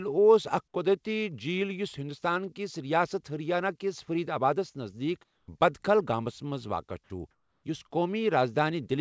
اوس اکھ قدرتی جیٖل یُس ہندوستان کِس ریاست ہریانہ کِس فرید آبادَس نزدیٖک بدکھل گامَس منٛز واقعہٕ چھُ، یُس قومی رازدٲنی دِلہِ